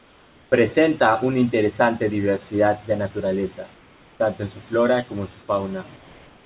Presenta una interesante diversidad de naturaleza, tanto en su flora como en su fauna.